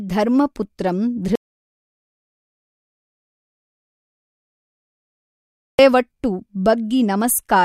ಧರ್ಮಪುತ್ರಂ ಪೊಡೆವಟ್ಟು ಬಗ್ಗಿ